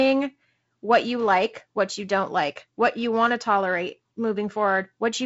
what you like, what you don't like, what you want to tolerate moving forward, what you